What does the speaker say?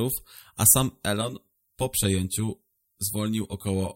a sam Elon po przejęciu zwolnił około